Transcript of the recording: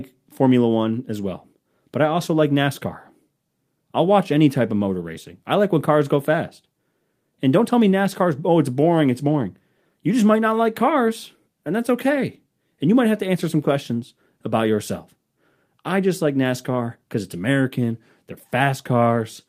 Formula One as well but I also like NASCAR. I'll watch any type of motor racing. I like when cars go fast. And don't tell me NASCAR's, oh, it's boring, it's boring. You just might not like cars, and that's okay. And you might have to answer some questions about yourself. I just like NASCAR because it's American, they're fast cars,